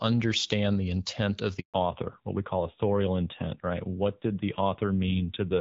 understand the intent of author, what we call authorial intent, right? What did the author mean to the